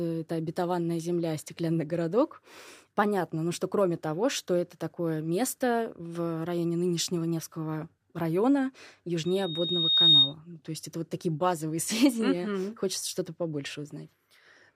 э, эта обетованная земля, стеклянный городок. Понятно, ну что кроме того, что это такое место в районе нынешнего Невского района южнее обводного канала. То есть это вот такие базовые сведения. Mm-hmm. Хочется что-то побольше узнать.